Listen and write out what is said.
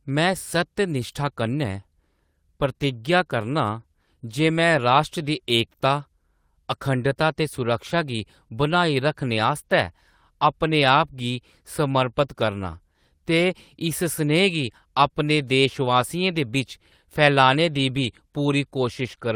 में सत्यनिश्ठा कन्नै प्रतिज्ञा करनां जे में राश्ट्र दी एकता, अखंडता ते सुरक्षा गी बनाई रक्खने आस्तै अपनेआप गी समर्पत करनां ते इस सनेह् गी अपने देशवासियें दे बिच्च फैलाने दी बी पूरी कोशश